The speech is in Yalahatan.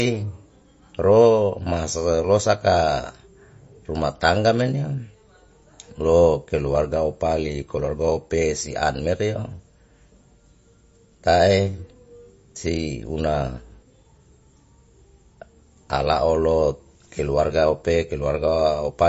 ro masosolou saka rumah tangga menio. lo keluarga opali keluarga opesi an merio, ta'e si una ala olot keluarga ope keluarga opali